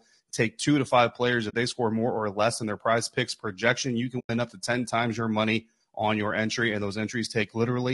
Take two to five players. If they score more or less in their PrizePicks projection, you can win up to 10 times your money on your entry. And those entries take literally